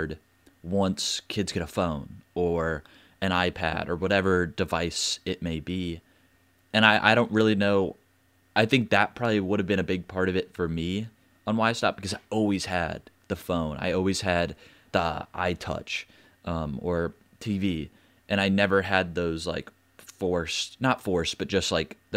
once kids get a phone or an iPad or whatever device it may be. And I, I don't really know. I think that probably would have been a big part of it for me on why I stopped because I always had the phone. I always had the iTouch um, or TV. And I never had those like forced, not forced, but just like there